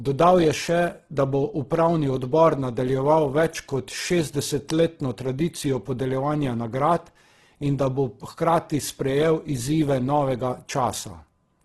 Dodal je še, da bo upravni odbor nadaljeval več kot šestdesetletno tradicijo podeljevanja nagrad in da bo hkrati sprejel izzive novega časa.